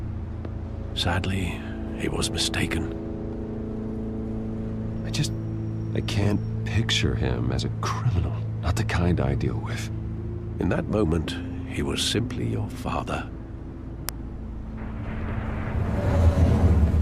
Sadly, he was mistaken. I just... I can't picture him as a criminal. Not the kind I deal with. In that moment, he was simply your father.